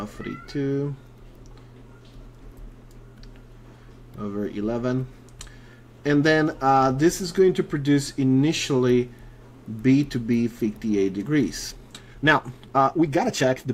42 over 11. And then uh, this is going to produce initially B to be 58 degrees. Now, uh, we gotta check the